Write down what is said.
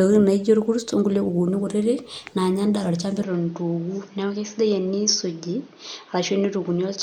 Intokitin naijio irkurt okulie tokitin kuti naagira ainyial olchamba eton eitu eku. Neaku esidai teneisuji ashu teneitukuuni